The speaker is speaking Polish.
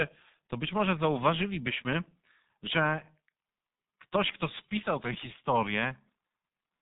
to być może zauważylibyśmy, że ktoś, kto spisał tę historię,